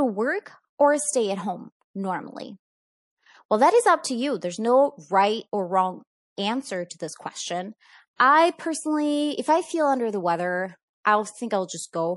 work or stay at home normally? Well, that is up to you. There's no right or wrong answer to this question. I personally, if I feel under the weather, I will think I'll just go